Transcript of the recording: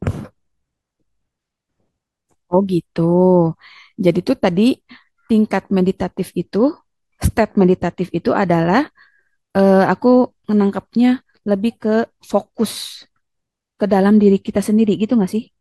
Oh gitu. Jadi tuh tadi tingkat meditatif itu, step meditatif itu adalah eh, aku menangkapnya lebih ke fokus ke dalam diri kita sendiri gitu nggak sih?